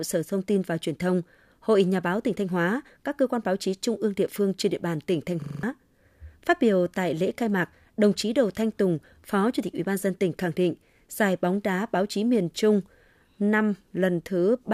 Sở Thông tin và Truyền thông, Hội Nhà báo tỉnh Thanh Hóa, các cơ quan báo chí trung ương địa phương trên địa bàn tỉnh Thanh Hóa. Phát biểu tại lễ khai mạc, đồng chí Đầu Thanh Tùng, Phó Chủ tịch Ủy ban dân tỉnh khẳng định, giải bóng đá báo chí miền Trung năm lần thứ